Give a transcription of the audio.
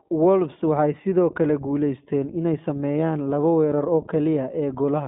Wolves waxay sidoo kale guuleysteen inay sameeyaan labo weerar oo kaliya ee golaha.